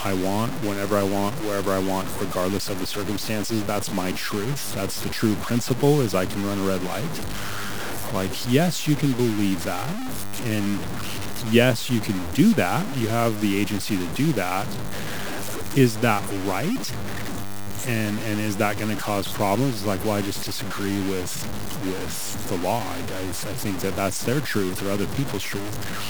i want whenever i want wherever i want regardless of the circumstances that's my truth that's the true principle is i can run a red light like yes you can believe that and yes you can do that you have the agency to do that is that right and and is that going to cause problems it's like well i just disagree with with the law I, I i think that that's their truth or other people's truth